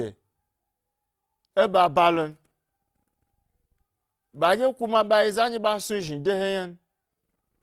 ė ɓa ba lon ɓa dye lama ɓa yi za nɗye ɓa snu zhni de he ynan